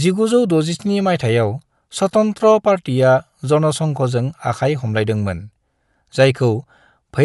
1967 माइथायाव स्वतंत्र पार्टीआ जनसंघजों आखाय हमलायदोंमोन, जायखौ